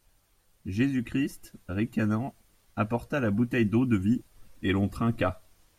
Jésus-Christ, ricanant, apporta la bouteille d’eau-de-vie, et l’on trinqua.